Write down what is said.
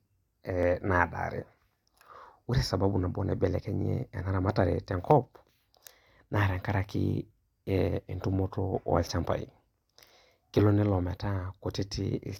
nadaare. Ore sababu nabo naibelekinyie eena ramatare tenkop naa entumoto olchambai. Kelo neelo ometaa kutitik